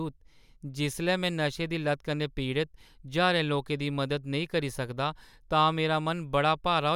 जिसलै में नशें दी लत्त कन्नै पीड़त ज्हारें लोकें दी मदद नेईं करी सकदा तां मेरा मन बड़ा भारा